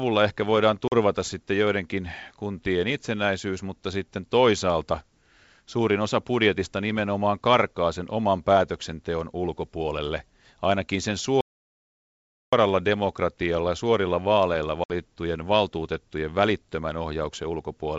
avulla ehkä voidaan turvata sitten joidenkin kuntien itsenäisyys, mutta sitten toisaalta suurin osa budjetista nimenomaan karkaa sen oman päätöksenteon ulkopuolelle. Ainakin sen suoran, suoralla demokratialla ja suorilla vaaleilla valittujen valtuutettujen välittömän ohjauksen ulkopuolelle.